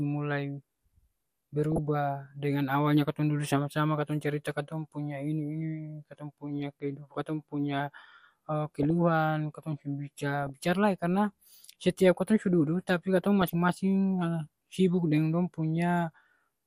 mulai berubah dengan awalnya katong dudu sama-sama katong cerita katong punya ini ini, katong punya kehidu- katong punya keluhan, katong seng bicara bicara lai karna setiap katong su dudu tapi katong masing-masing sibuk deng dong punya